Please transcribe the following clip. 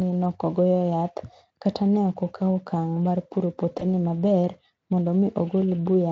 ni ok ogoyo yath kata ne ok okawo okang' mar puro puotheni maber mondo mi ogol buya